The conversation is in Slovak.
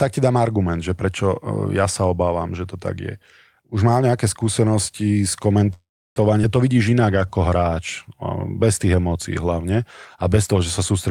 Tak ti dám argument, že prečo e, ja sa obávam, že to tak je. Už mám nejaké skúsenosti z komentovania, to vidíš inak ako hráč, e, bez tých emócií hlavne a bez toho, že sa sústredíš